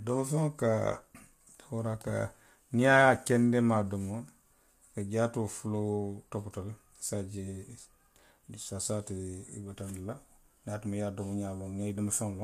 Domofeŋo ka, koolaa a ka, niŋ i ye a kendemaa domo, a ka jaatoo foloo topoto le. I se a je saasaa te i bataandi la, niŋ a domoňaa loŋ ne, i ye i domofeŋo